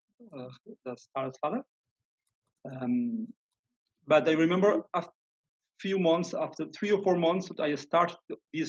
uh, the star's father. Um, but I remember after, few months after three or four months that I started this